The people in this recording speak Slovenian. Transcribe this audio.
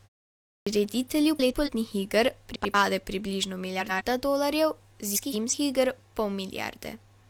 Prireditelju poletnih iger pripade približno milijarda dolarjev, zimskih iger pol milijarde.